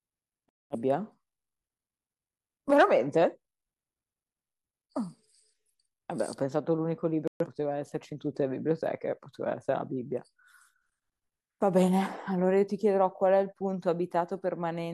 Bibbia? Veramente? Ah. Vabbè, ho pensato l'unico libro poteva esserci in tutte le biblioteche, poteva essere la Bibbia. Va bene, allora io ti chiederò qual è il punto abitato permanente,